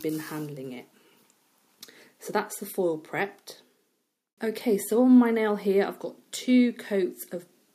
been handling it. So that's the foil prepped. Okay, so on my nail here I've got two coats of